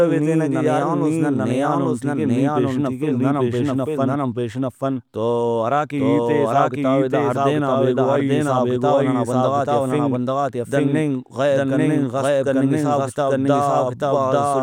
کُلوئے تینہ کہ یار نی ننے آنُس نن نے آنُن ٹھیکے نی پیشن افیس نن ہم پیشن افن تو ہراکہ ہیتے حساب کتابے دا ہڑدے نا بے گواہی حساب کتاب ننا بندغاتے ہفنگ دننگ غیب کننگ غصب کننگ حساب کتاب دا